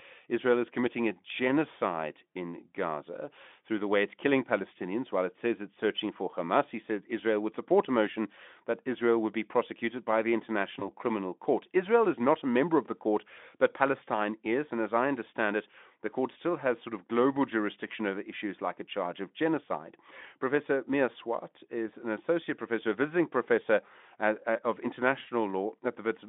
Israel is committing a genocide in Gaza through the way it's killing Palestinians. While it says it's searching for Hamas, he said Israel would support a motion that Israel would be prosecuted by the International Criminal Court. Israel is not a member of the court, but Palestine is, and as I understand it, the court still has sort of global jurisdiction over issues like a charge of genocide. Professor Mia Swart is an associate professor, a visiting professor at, at, of international law at the Wits